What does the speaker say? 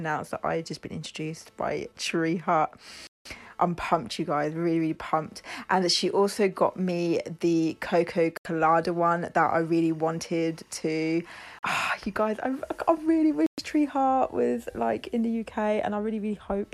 announce that I have just been introduced by Tree Hut. I'm pumped, you guys. Really, really pumped. And she also got me the Coco Colada one that I really wanted to. Ah, you guys, I, I really wish Tree Hut was like in the UK, and I really, really hope